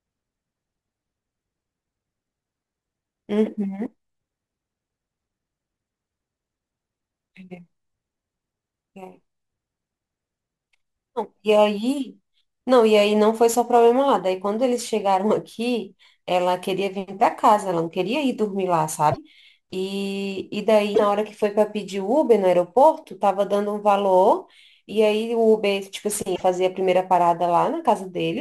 Uhum. É. Não, E aí, não, e aí não foi só problema lá. Daí quando eles chegaram aqui, ela queria vir para casa, ela não queria ir dormir lá, sabe? E, e daí, na hora que foi para pedir Uber no aeroporto, tava dando um valor, e aí o Uber, tipo assim, fazer a primeira parada lá na casa deles